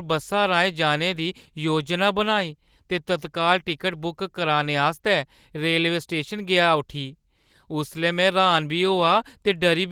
बस्सा राहें जाने दी योजना बनाई ते तत्काल टिकट बुक कराने आस्तै रेलवे स्टेशन गेआ उठी, उसलै में र्‌हान बी होआ ते डरी